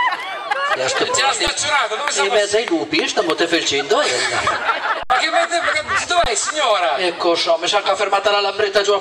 Ti ha staccionato, dove siamo? In mezzo ai lupi, io stiamo te facendo, dove eh, è andata? Ma che mette, dov'è signora? Ecco so, mi sa che ha fermato la lambretta giù al